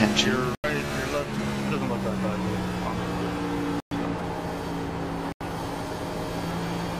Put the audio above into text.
attention.